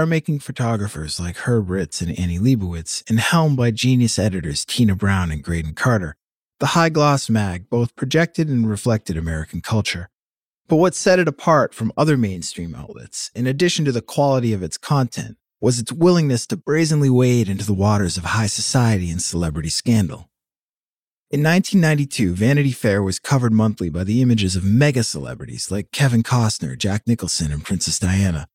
star-making photographers like Herb Ritts and Annie Leibovitz, and helmed by genius editors Tina Brown and Graydon Carter, the high-gloss mag both projected and reflected American culture. But what set it apart from other mainstream outlets, in addition to the quality of its content, was its willingness to brazenly wade into the waters of high society and celebrity scandal. In 1992, Vanity Fair was covered monthly by the images of mega celebrities like Kevin Costner, Jack Nicholson, and Princess Diana,